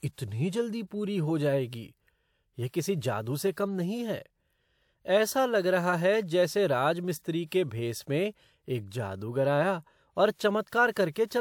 इतनी जल्दी पूरी हो जाएगी, यह किसी जादू से कम नहीं है! ऐसा लग रहा है जैसे राजमिस्त्री कि भेस में एक जादूगर आया और चमत्कार करके के